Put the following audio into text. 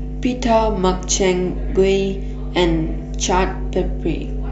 Pita Makchang Gui and Chaat Papri